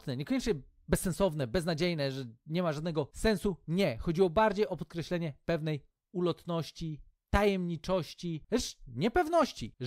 niekoniecznie bezsensowne, beznadziejne, że nie ma żadnego sensu. Nie, chodziło bardziej o podkreślenie pewnej ulotności tajemniczości, też niepewności